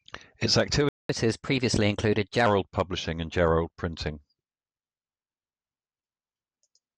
Its activities previously included Jarrold Publishing and Jarrold Printing.